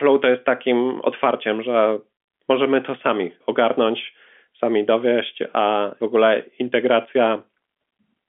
to jest takim otwarciem, że możemy to sami ogarnąć, sami dowieść, a w ogóle integracja